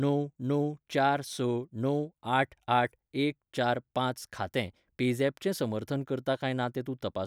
णव णव चार स णव आठ आठ एक चार पांच खातें पेझॅपचें समर्थन करता काय ना तें तूं तपासूंक